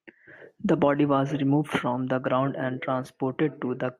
The body was removed from the ground and transported to the